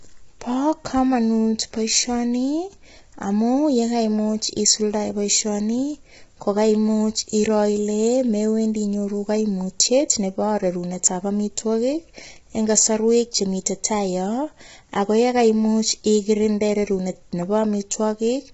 Bo komanut boishoni amun yekaimuch isuldae boishoni kokairo ile mewendi inyoru koimutyet nebo rerunetab amitwagik eng kasarwek chemitei tai yo. Ako yekaimuch igirinde rerunetab amitwagik,